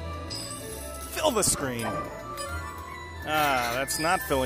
Fill the screen. Ah, that's not filling